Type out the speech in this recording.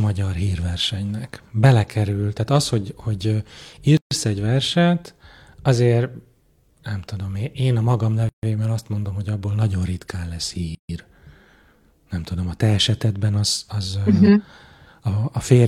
magyar hírversenynek. Belekerül. Tehát az, hogy, hogy írsz egy verset, azért nem tudom, én a magam nevében azt mondom, hogy abból nagyon ritkán lesz hír. Nem tudom, a te esetedben az, az uh-huh. a, a